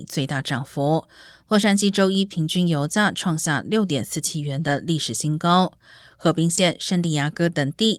最大涨幅。洛杉矶周一平均油价创下六点四七元的历史新高，河滨县、圣地亚哥等地